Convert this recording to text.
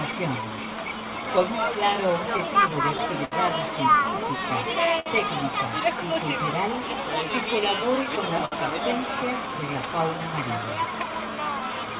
conservación con un claro objetivo de actividad científica, técnica y cultural que colabore con la asistencia de la fauna marina.